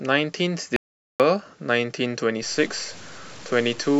nineteenth December nineteen twenty six twenty two